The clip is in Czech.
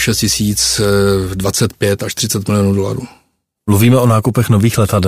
6000 eh, 25 až 30 milionů dolarů. Mluvíme o nákupech nových letadel.